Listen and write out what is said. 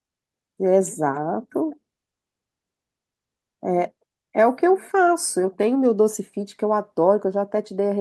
Exato. É, é o que eu faço. Eu tenho meu doce fit que eu adoro, que eu já até te dei a